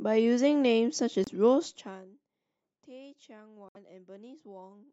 by using names such as Rose Chan Teh Cheang Wan and Bernice Wong